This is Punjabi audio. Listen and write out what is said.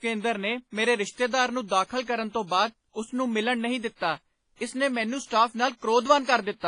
ਕੇਂਦਰ ਨੇ ਮੇਰੇ ਰਿਸ਼ਤੇਦਾਰ ਨੂੰ ਦਾਖ਼ਲ ਕਰਨ ਤੋਂ ਬਾਅਦ ਉਸ ਨੂੰ ਮਿਲਣ ਨਹੀਂ ਦਿੱਤਾ। ਇਸ ਨੇ ਮੈਨੂੰ ਸਟਾਫ਼ ਨਾਲ ਕ੍ਰੋਧਵਾਨ ਕਰ ਦਿੱਤਾ।